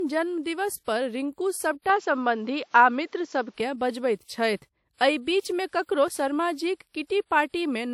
जन्मदिवस पर रिंकू सबटा सम्बन्धी आ मित्रसभ के बजबैत छथि, एहि बीचमे ककरो, शर्माजीक किटी पार्टीमे